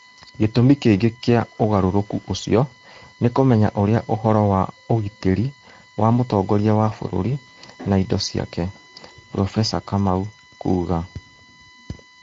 Gĩtũmi kĩngĩ kĩa ũgarũrũku ũcio nĩ kũmenya Ũrĩa ũhoro wa ũgitĩri wa mũtongoria wa bũrũri na indo ciake, profesa kamau kuga